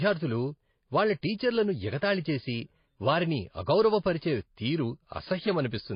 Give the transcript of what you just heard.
విద్యార్థులు వాళ్ళ టీచర్లను ఎగతాళి చేసి వారిని అగౌరవపరిచే తీరు అసహ్యమనిపిస్తుంది.